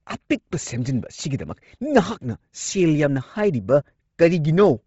ꯑꯄꯤꯛꯄ ꯁꯦꯝꯖꯤꯟꯕ ꯑꯁꯤꯒꯤꯗꯃꯛ ꯅꯍꯥꯛꯅ ꯁꯦꯜ ꯌꯥꯝꯅ ꯍꯥꯏꯔꯤꯕ ꯀꯔꯤꯒꯤꯅꯣ?